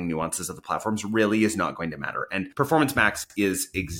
nuances of the platforms really is not going to matter. And Performance Max is